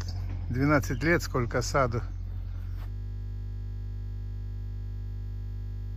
12 лет, сколько саду,